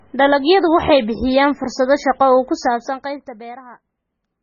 Dalagyadu waxay bixiyaan fursado shaqo oo ku saabsan qaybta beeraha.